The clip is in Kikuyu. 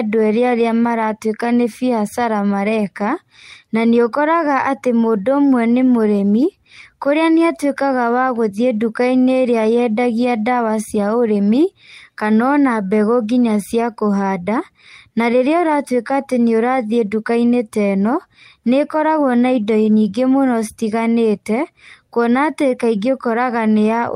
erĩ arĩa maratuĩka nĩ biacara mareka, na niũkoraga atĩ mũndũ ũmwe nĩmũrĩmi, kũrĩa nĩatuĩkaga wa gũthiĩ ndukainĩ ĩrĩa yendagia ndawa cia ũrĩmi, kana ona mbegũ nginya cia kũhanda, na rĩrĩa ũratuĩka atĩ nĩũrathiĩ ndukainĩ ta ĩno, nĩ ĩkoragwo na indo nyingĩ mũno citiganĩte, kuona atĩ kaingĩ ũkoraga nĩ ya